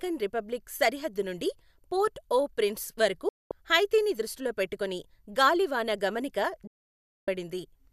Republic సరిహద్దు నుండి Port au Prince వరకు హైతీని దృష్టిలో పెట్టుకొని గాలివాన గమనిక చేయబడింది.